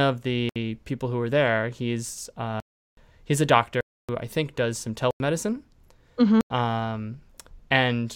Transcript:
of the people who were there, he's uh, he's a doctor who I think does some telemedicine. Mm-hmm. Um, and